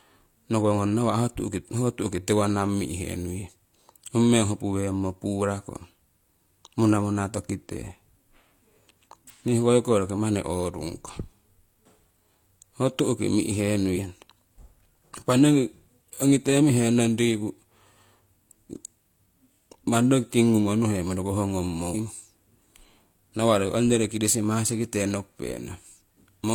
nokongong nawa' ho tu'ki tiwoning mi'heniuyong ong meng hopuengmo purakong munamunatokite nii hokoiko roki mani oorungke. Ho tuuki mihheniuyong impa nigi ongite mehenong riku mani roki kingumo nuhenno ho ngong nawah roki ongori kirisimasikite nopupenong